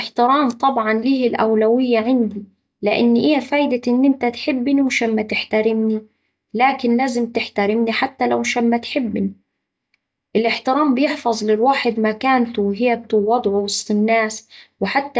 الاحترام طبعا ليه الأولوية عندي لإن إيه فايدة إن إنت تحبني ومش أما تحترمني، لكن لازم تحترمني حتى لو مش أما تحبني. الاحترام بيحفظ للواحد مكانته وهيبته ووضعه وسط الناس وحتى